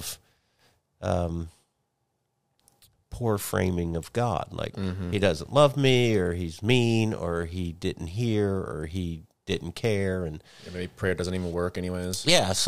of um, poor framing of God. Like, mm-hmm. he doesn't love me, or he's mean, or he didn't hear, or he didn't care and yeah, maybe prayer doesn't even work anyways yeah so